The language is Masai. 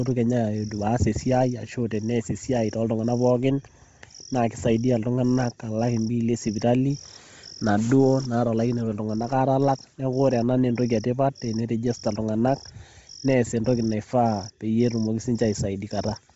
aas esiai tooltunganak, pookin, nelaaki iltung'anak bills. peyie etumoki sii ninche aisaidikata.